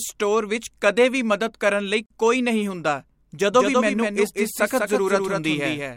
ਇਸ ਸਟੋਰ ਵਿੱਚ ਕਦੇ ਵੀ ਮਦਦ ਕਰਨ ਲਈ ਕੋਈ ਨਹੀਂ ਹੁੰਦਾ ਜਦੋਂ ਵੀ ਮੈਨੂੰ ਇਸ ਦੀ ਸਖ਼ਤ ਜ਼ਰੂਰਤ ਹੁੰਦੀ ਹੈ।